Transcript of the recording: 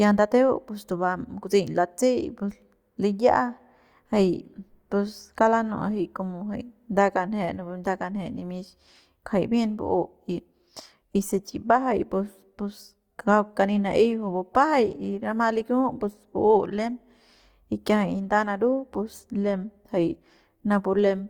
ya ndateu pus tubam kutseiñ latsey pus liya jay pus kauk lanu'u jay como nda kanje napu nda kanje nimix kjay bien bu'u y se chi mbajay pus pus kauk kani na'ey juy bupajay y rama likiu pus bu'u lem y kiajay nda naru pus lem jay napu lem